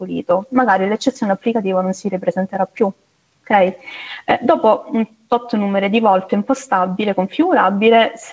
pulito. Magari l'eccezione applicativa non si ripresenterà più. Okay? Eh, dopo un tot numero di volte impostabile, configurabile,